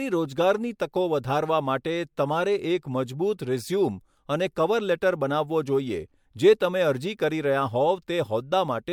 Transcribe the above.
રોજગારની તકો વધારવા માટે, તમારે એક મજબૂત રીઝ્યૂમ અને કવર લેટર બનાવવો જોઈએ જે તમે અરજી કરી રહ્યાં હોવ તે હોદ્દા માટે